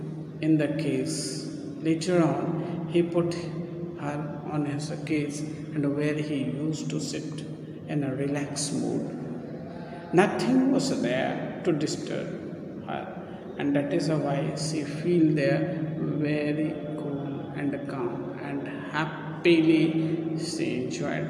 in the case. Later on, he put her on his case and where he used to sit in a relaxed mood. Nothing was there to disturb her, and that is why she feel there very cool and calm and happily she enjoyed